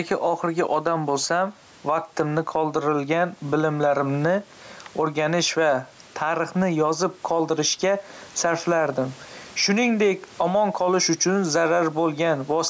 oxirgi odam bo'lsam, vaqtimni qoldirilgan bilimlarni o'rganish va tarixni yozib qoldirishga sarflardim. Shuningdek, omon qolish uchun zarur bo‘lgan